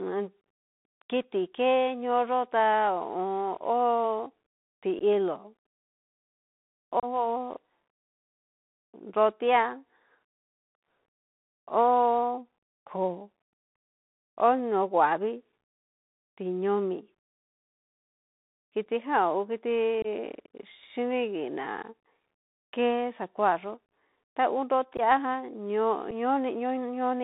Kiti ke ñóo yó ta ho o on. ho ti'ilo, ho nrotia, hó koo, ho nohuavii, tiñomi kitijan ngu kiti, xhiningi ná ke xakuayó, ta ngu rotia jan ñoo ni ñoo ni